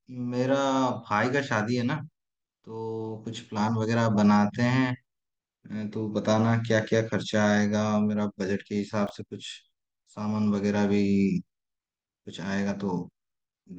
मेरा भाई का शादी है ना तो कुछ प्लान वगैरह बनाते हैं तो बताना क्या क्या खर्चा आएगा मेरा बजट के हिसाब से कुछ सामान वगैरह भी कुछ आएगा तो